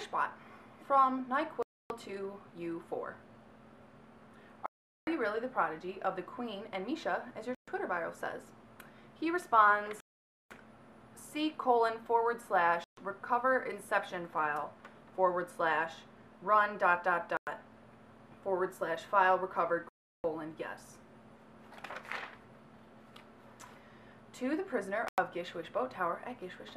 Gishbot from NyQuil to U4. Are you really the prodigy of the Queen and Misha, as your Twitter bio says? He responds, C colon forward slash recover inception file forward slash run dot dot dot forward slash file recovered colon yes. To the prisoner of Gishwish Boat Tower at